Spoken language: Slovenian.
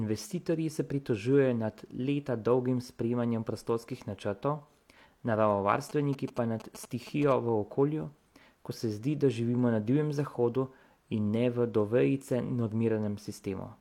Investitorji se pritožujejo nad leta dolgim sprejemanjem prostorskih načrtov, naravovarstveniki pa nad stihijo v okolju, ko se zdi, da živimo na Divjem zahodu, in ne v do vejice normiranem sistemu.